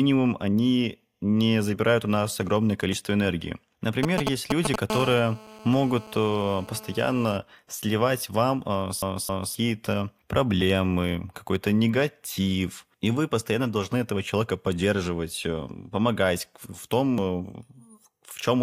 минимум они не забирают у нас огромное количество энергии? Например, есть люди, которые могут постоянно сливать вам свои какие-то проблемы, какой-то негатив. И вы постоянно должны этого человека поддерживать, помогать в том, в чем